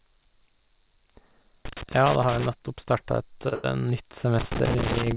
Ja, det har jo nettopp starta et nytt semester i går.